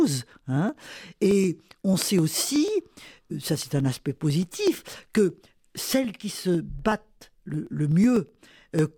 hein. et on sait aussi, euh, ça c'est un aspect positif, que celles qui se battent le, mieux euh,